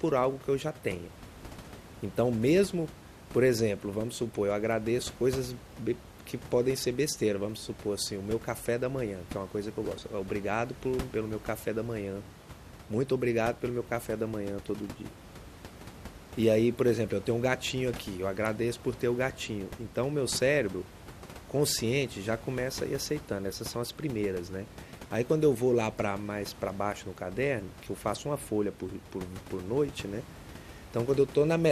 por algo que eu já tenha. Então, mesmo, por exemplo, vamos supor, eu agradeço coisas be- que podem ser besteira. Vamos supor assim, o meu café da manhã, que é uma coisa que eu gosto. Obrigado por- pelo meu café da manhã. Muito obrigado pelo meu café da manhã todo dia. E aí, por exemplo, eu tenho um gatinho aqui, eu agradeço por ter o gatinho. Então, o meu cérebro consciente já começa a ir aceitando. Essas são as primeiras, né? Aí, quando eu vou lá para mais para baixo no caderno, que eu faço uma folha por, por, por noite, né? Então, quando eu estou na